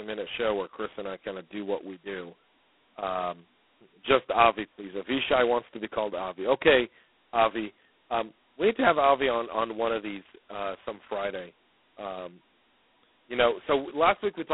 minute show where Chris and I kind of do what we do. Um, just Avi, please. Avishai wants to be called Avi. Okay, Avi. Um, we need to have Avi on on one of these uh, some Friday. Um, you know, so last week we